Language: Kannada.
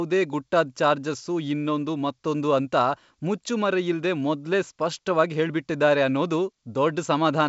ಯಾವ್ದೇ ಗುಟ್ಟಾದ್ ಚಾರ್ಜಸ್ಸು, ಇನ್ನೊಂದು ಮತ್ತೊಂದು ಅಂತ ಮುಚ್ಚುಮರೆಯಿಲ್ದೇ ಮೊದ್ಲೇ ಸ್ಪಷ್ಟವಾಗ್ ಹೇಳ್ಬಿಟಿದಾರೆ ಅನ್ನೋದು ದೊಡ್ಡ್ ಸಮಾಧಾನ.